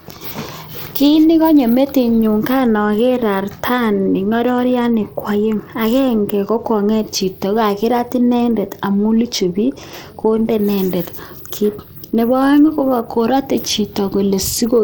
Koi nikanyoo metitit nyuun nageer artanii KO karat Chito Netai sigopit kwaget ,Nepo aek ko sigopit